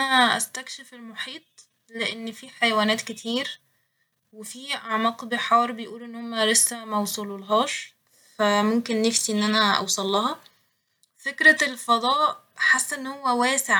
أنا أستكشف المحيط لإن فيه حيوانات كتير وفيه أعماق بحار بيقولوا ان هما لسه موصولهاش ، فممكن نفسي إن أنا أوصلها ، فكرة الفضاء حاسه إن هو واسع